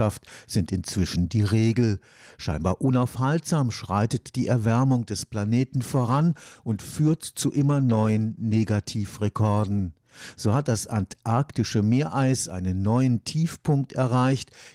sind inzwischen die Regel. Scheinbar unaufhaltsam schreitet die Erwärmung des Planeten voran und führt zu immer neuen Negativrekorden. So hat das antarktische Meereis einen neuen Tiefpunkt erreicht,